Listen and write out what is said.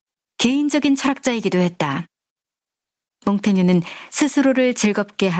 개인적인 철학자이기도 했다. 몽테뉴는 스스로를 즐겁게